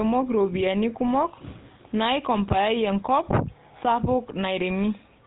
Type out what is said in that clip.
airemok ropiyiani kumok naikompoayie enkop sapuk nairemi.